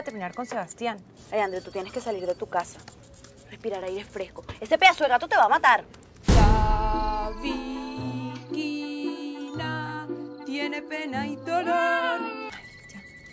de terminar con Sebastián. Ay, André, tú tienes que salir de tu casa. Respirar aire fresco. Ese pedazo de gato te va a matar. La tiene pena y dolor.